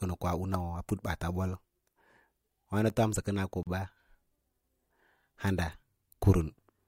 kənə koa urnawa, ur ɓaata ɓol wāno hamsə kəna koɓa handa kurum.